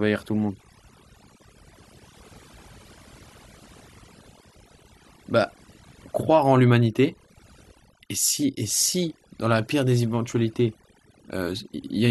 envahir tout le monde. Bah, croire en l'humanité, et si, et si, dans la pire des éventualités, euh, il y a